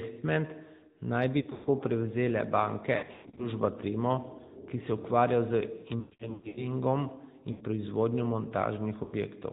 Investment naj bi tako prevzele banke in družba Trimo, ki se ukvarja z inženiringom proizvodnjo montažnih objektov.